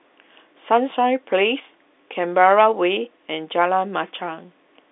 Sunshine Place Canberra Way and Jalan Machang